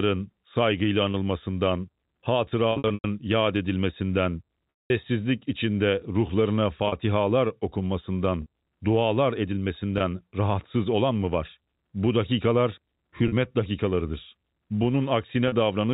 saygıyla anılmasından, hatıralarının yad edilmesinden, sessizlik içinde ruhlarına fatihalar okunmasından, dualar edilmesinden rahatsız olan mı var? Bu dakikalar hürmet dakikalarıdır. Bunun aksine davranış